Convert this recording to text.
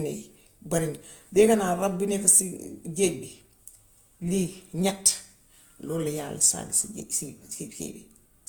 yi. Dégg naa rab bi nekk si géej gi lii ñett. Lool la yàlla si géej gi si si kii géej